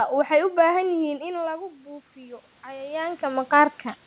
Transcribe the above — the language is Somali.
waxay u baahan yihiin in lagu buufiyo cayayaanka maqaarka.